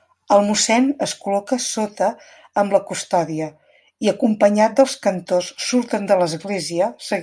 El mossèn es col·loca sota amb la custòdia, i acompanyat dels cantors surten de l'església,